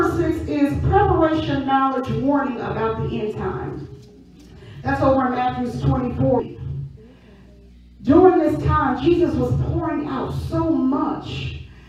six is preparation, knowledge, warning about the end time. That's over in Matthew 24, During this time, Jesus was pouring out so much.